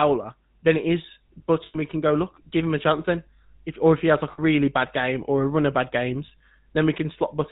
howler, then it is Button. We can go look, give him a chance then. If or if he has like really bad game or a run of bad games, then we can slot Button